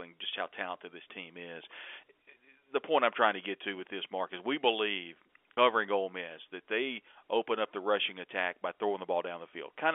just how talented this team is the point I'm trying to get to with this, Marc, is we believe covering Ole Miss that they open up the rushing attack by throwing the ball down the field, kind